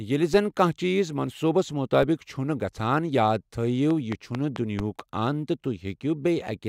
ییٚلہِ زَنہٕ کانٛہہ چیٖز منصوٗبَس مُطٲبِق چھُنہٕ گژھَان، یاد تھٲیِو یہِ چھُنہٕ دُنیِہُک أنٛد تہٕ تُہۍ ہٮ۪کِو بیٚکہِ